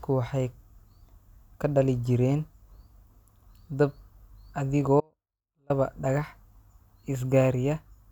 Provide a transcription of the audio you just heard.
waxay ka dhali jireen dab adigoo laba dhagax isgariya